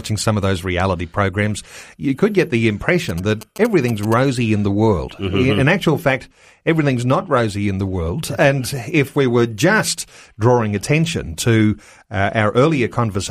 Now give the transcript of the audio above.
some of those reality programs, you could get the impression that everything's rosy in the world. Mm-hmm. In, in actual fact, everything's not rosy in the world. And if we were just drawing attention to uh, our earlier conversation,